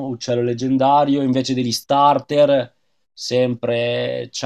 uccello leggendario, invece degli starter, sempre